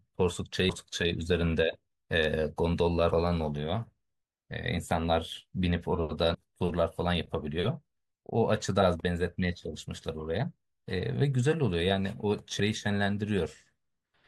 Porsuk Çayı Porsuk Çayı üzerinde e, gondollar falan oluyor. Ee, insanlar binip orada turlar falan yapabiliyor. O açıdan biraz benzetmeye çalışmışlar oraya. Ee, ve güzel oluyor. Yani o çevreyi şenlendiriyor.